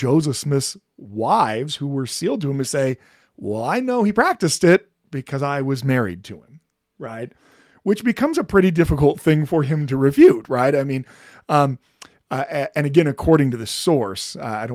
Joseph Smith's wives who were sealed to him and say, well, I know he practiced it because I was married to him, right? Which becomes a pretty difficult thing for him to refute, right? I mean, um, uh, and again, according to the source, uh, I don't